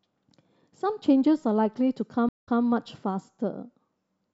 some changes are likely to come much faster